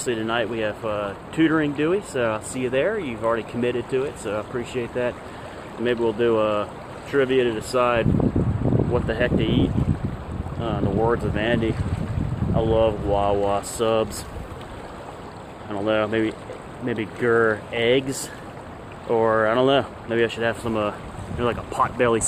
tonight we have uh, tutoring Dewey, so I'll see you there. You've already committed to it, so I appreciate that. Maybe we'll do a trivia to decide what the heck to eat. Uh, the words of Andy, I love Wawa subs. I don't know, maybe maybe gur eggs, or I don't know. Maybe I should have some uh, like a Potbelly